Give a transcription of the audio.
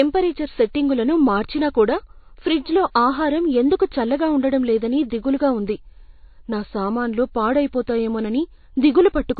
Temperature సెట్టింగులను మార్చినా కూడా ఫ్రిజ్లో ఆహారం ఎందుకు చల్లగా ఉండటం లేదని దిగులుగా ఉంది. నా సామాన్లు పాడైపోతాయేమోనని దిగులు పట్టుకుంది.